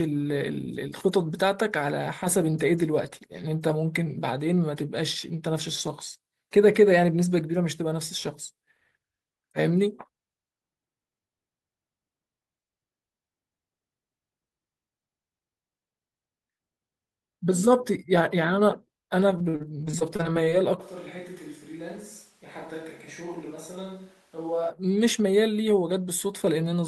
ال- ال- الخطط بتاعتك على حسب انت ايه دلوقتي لان انت ممكن بعدين ما تبقاش انت نفس الشخص كده كده يعني بنسبة كبيرة مش تبقى نفس الشخص فاهمني بالظبط يع- يعني انا انا ب- بالظبط انا ميال اكتر لحته الفريلانس حتى ك- كشغل مثلا هو مش ميال ليه هو جت بالصدفه لان انا